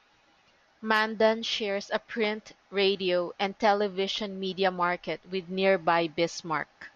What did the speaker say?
Mandan shares a print, radio, and television media market with nearby Bismarck.